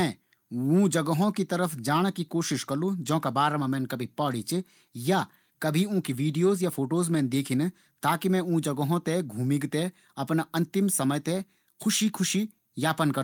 वू जगहों की तरफ जाण की कोशिश करलु ज्योंका बारम मैन कभी पढ़ी छौ या ज्यूँकि वीडियोज या फोटोज मैन देखिन। ताकी मैं वू जगहों पर घूमी थें अपनी जिंदगी का आखिरी पलों थें ख़ुशी ख़ुशी बिते